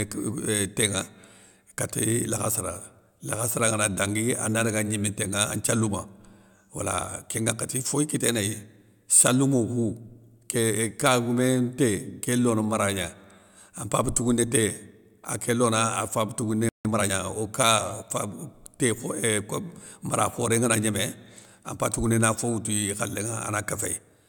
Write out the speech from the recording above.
éuuhh ténŋa, kati lakhassara, lakhassara ngana dangui ana daga an gnimé ténŋa, an nthialouma wala kén ŋakhati, foy kiténéy, saloumo kou, ké kagoumé nté ké lono mara gna, an mpaba tougouné té, aké lona afaba tougouné maragna, oka fab, té khoyé kom mara khoré ngana gnémé, an mpa tougouné na fouti i khalé ŋa, ana kéféy.